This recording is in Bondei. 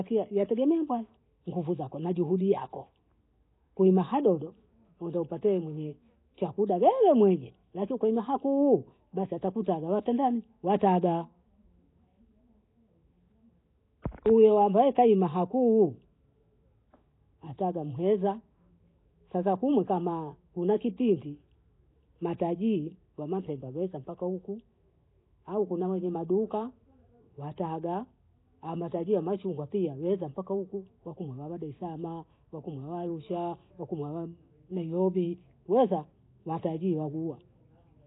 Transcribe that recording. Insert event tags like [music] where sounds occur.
yakia yategemeimpai nguvu zako na juhudi yako, kuima hadodo ndo upatee mwenye chakuda wewe mwenye, lakini kwewe muhakuu basi atakuta analala tandani wataga, [hesitation] [noise] uyoya mbwaikai mahakuu, ataga muheza. sasa kumbe kama ule kipindi matajiri wamepemba bose mpaka huku, au kuna wenye maduka wataga, amatajia machungwa pia huweza mpaka huku wakumwe wali bei sana, wakumwe nawa Arushaa, wakumwe awa [hesitation] Nairobi weza matajiri matajiri wagua,